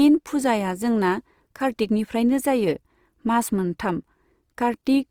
मेइन फुजाया जोंना कार्तिकनिफ्रायनो जायो मास मोनथाम, कार्तिक,